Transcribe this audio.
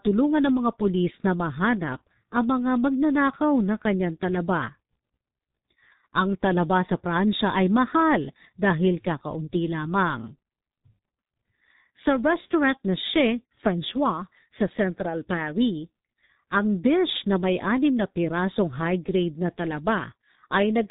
matulungan ang mga pulis na mahanap ang mga magnanakaw na kanyang talaba. Ang talaba sa Pransya ay mahal dahil kakaunti lamang. Sa restaurant na Chez François sa Central Paris, ang dish na may anim na pirasong high-grade na talaba ay